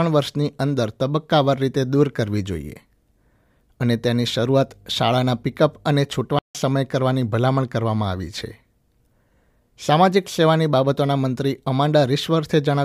વર્ષની અંદર તબક્કાવાર રીતે દૂર કરવી જોઈએ અને તેની શરૂઆત શાળાના પિકઅપ અને છૂટવાના સમય કરવાની ભલામણ કરવામાં આવી છે સામાજિક સેવાની બાબતોના મંત્રી અમાંડા રિશ્વર્થે જણાવ્યું